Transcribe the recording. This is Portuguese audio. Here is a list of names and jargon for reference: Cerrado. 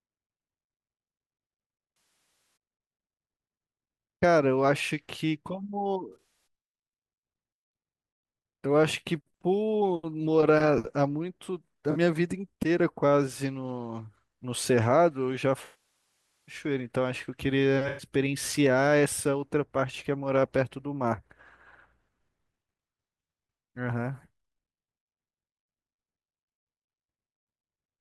Cara, eu acho que como Eu acho que por morar há muito, a minha vida inteira quase no, no Cerrado, eu já fui cachoeira, então acho que eu queria experienciar essa outra parte que é morar perto do mar. Aham.